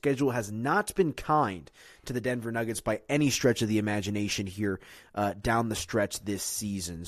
schedule has not been kind to the Denver Nuggets by any stretch of the imagination here uh, down the stretch this season.